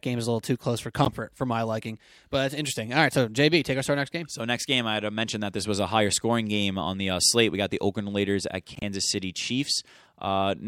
game is a little too close for comfort for my liking. But it's interesting. All right, so JB, take us to our next game. So next game, I had mentioned that this was a higher scoring game on the uh, slate. We got the Oakland Raiders at Kansas City Chiefs. Uh,